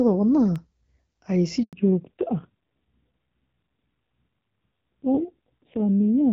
wadnaha, ay si joogto ah u